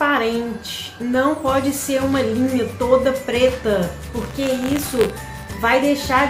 transparente. Não pode ser uma uma linha toda preta, porque isso vai deixar